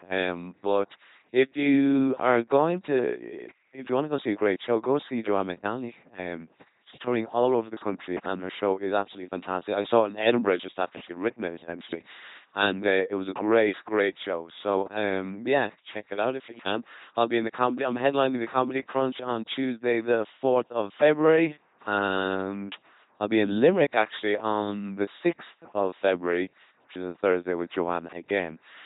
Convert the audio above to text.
Um, but if you are going to, if you want to go see a great show, go see Joanne McNally. Um, she's touring all over the country, and her show is absolutely fantastic. I saw it in Edinburgh just after she'd written it, essentially, and uh, it was a great, great show. So um, yeah, check it out if you can. I'll be in the comedy. I'm headlining the Comedy Crunch on Tuesday, the fourth of February, and I'll be in Limerick actually on the sixth of February which is a Thursday with Joanne again.